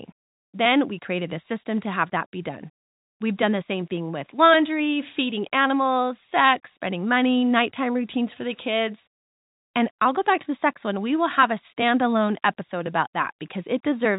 Then we created a system to have that be done. We've done the same thing with laundry, feeding animals, sex, spending money, nighttime routines for the kids. And I'll go back to the sex one. We will have a standalone episode about that because it deserves